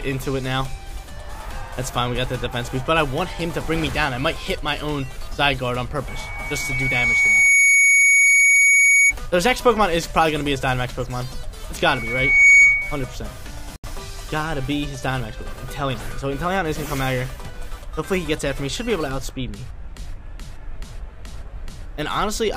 into it now. That's fine, we got the defense boost, but I want him to bring me down. I might hit my own Zygarde on purpose, just to do damage to me. Those X next Pokemon is probably going to be his Dynamax Pokemon. It's got to be, right? 100%. Gotta be his Dynamax Pokemon, Inteleon. So Inteleon is going to come out here. Hopefully he gets after me. Should be able to outspeed me. And honestly,